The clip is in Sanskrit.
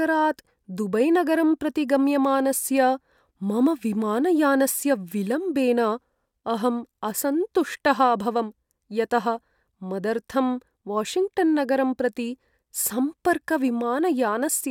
दुबैनगरं प्रति गम्यमानस्य मम विमानयानस्य विलम्बेन अहं असन्तुष्टः अभवं यतः मदर्थं वाशिङ्ग्टन्नगरं प्रति सम्पर्कविमानयानस्य